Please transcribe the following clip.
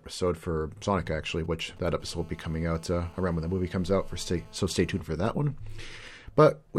episode for Sonic, actually, which that episode will be coming out uh, around when the movie comes out. For stay, so stay tuned for that one. But we